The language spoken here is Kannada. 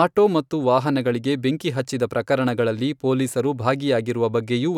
ಆಟೊ ಮತ್ತು ವಾಹನಗಳಿಗೆ ಬೆಂಕಿ ಹಚ್ಚಿದ ಪ್ರಕರಣಗಳಲ್ಲಿ ಪೊಲೀಸರು ಭಾಗಿಯಾಗಿರುವ ಬಗ್ಗೆಯೂ